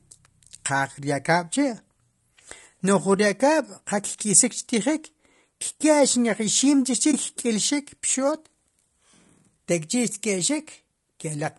kqaaj rya'al kaab'kchi' n'oy wu rya'l kaab' kk'isik chtijik, kk'ex nk'ej ixiim chikchi' kk'ilxik pxoot, tek'chi' xtke'xiik, k'elaq